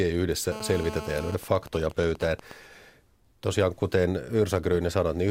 ei yhdessä selvitetä ja löydä faktoja pöytään. Tosiaan, kuten Yrsa Gröne sanoi, niin